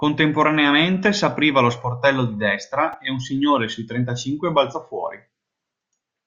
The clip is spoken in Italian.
Contemporaneamente s'apriva lo sportello di destra e un signore sui trentacinque balzò fuori.